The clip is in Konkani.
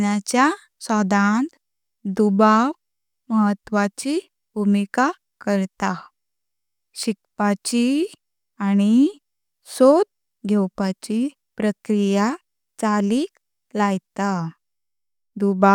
ज्ञानाच्या शोधांत डुबाव महत्वाची भूमिका करता। शिकपाची आनी शोध घेवपाची प्रक्रिया चालिक लागत। डुबाव